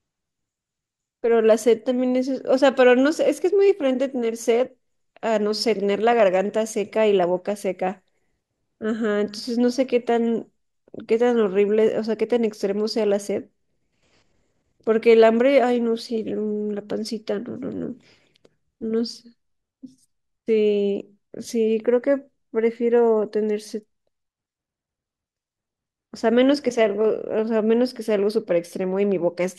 Pero la sed también es, o sea, pero no sé, es que es muy diferente tener sed a, no sé, tener la garganta seca y la boca seca. Ajá, entonces no sé qué tan, qué tan horrible, o sea, qué tan extremo sea la sed. Porque el hambre, ay, no, sí, mm, la pancita, no, no, no, no sé. Sí, sí, creo que prefiero tener sed. O sea, menos que sea algo, o sea, menos que sea algo súper extremo y mi boca esté